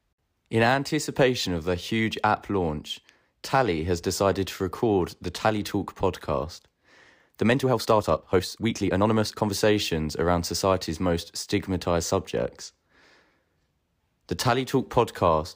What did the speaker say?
In anticipation of the huge app launch, Tally has decided to record the Tally Talk podcast. The mental health startup hosts weekly anonymous conversations around society's most stigmatized subjects. The Tally Talk podcast